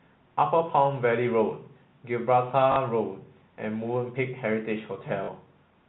Upper Palm Valley Road Gibraltar Road and Movenpick Heritage Hotel